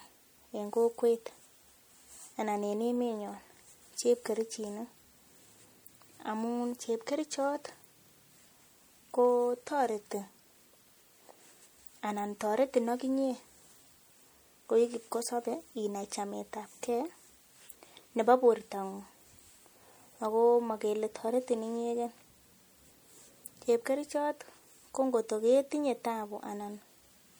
eng kokwet anan en emet nyo chepkerchinik amun chepkerchot ko toreti anan toretin akinye ko ii kipkosopei inai chamet ap kee nebo borto ng'ung' ako ma kele toretin inyegee chepkerchot ko ngotkoketinye taabu anan